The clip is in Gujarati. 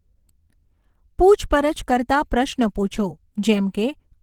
પૂછપરછ કરતા પ્રશ્નો પૂછો, જેમ કે,